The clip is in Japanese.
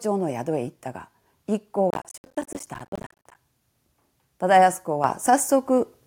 町の宿へ行ったが一行は出立した後だった忠康公は早速